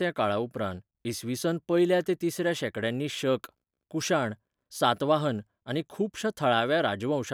काळाउपरांत इ.स.च्या पयल्या ते तिसऱ्या शेंकड्यांनी शक, कुशाण, सातवाहन आनी खुबश्या थळाव्या राजवंशांमदीं